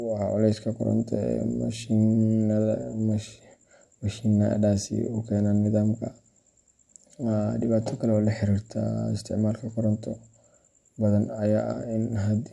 ah culayska koronto ee mashiinnadaasi ku keenaan nidaamka. Dhibaato kale oo la xiriirta isticmaalka koronto badan ayaa ah in haddii